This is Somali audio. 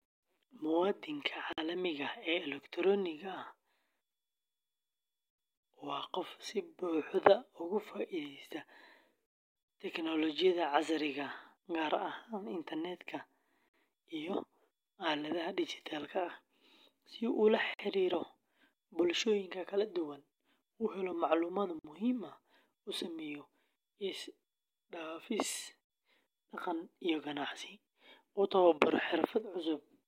Muwaadinka caalamiga ah ee elektaroonigga ah, oo loo yaqaan, waa qof si buuxda uga faa’iideysta teknoolojiyadda casriga ah, gaar ahaan internet-ka iyo aaladaha dijitaalka ah, si uu ula xiriiro bulshooyinka kala duwan, u helo macluumaadyo muhiim ah, u sameeyo isdhaafsi dhaqan iyo ganacsi, u tababarto